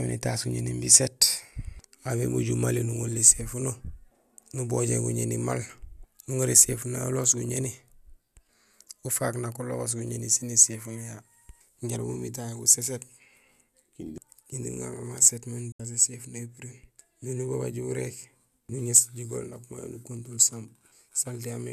étaas guñéni imbi guséét, aw bémojul mali, nuŋorul éséfuno, nubojéén guñéni maal nuŋaar éséfuno yayu uloos guñéni ufaak ank ulogoos buñéni sén éséfuno ya jaraam umi tahé gu séséét kinding uŋa maal ma séét mé nutaas éséfuno yi upuréén; imbi nubabaaj uwuréék, nuŋéés jigool nak uŋa yo nukontul salté yaamé